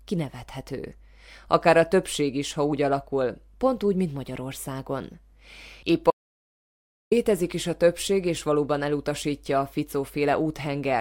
kinevethető. Akár a többség is, ha úgy alakul, pont úgy, mint Magyarországon. Épp létezik is a többség, és valóban elutasítja a Ficóféle úthengert,